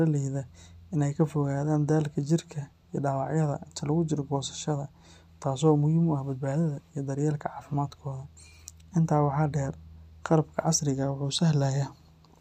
beeraleyda in ay ka fogaadaan daalka jirka iyo dhaawacyada inta lagu jiro goosashada, taasoo muhiim u ah badbaadada iyo daryeelka caafimaadkooda. Intaa waxaa dheer, qalabka casriga ah wuxuu sahlayaa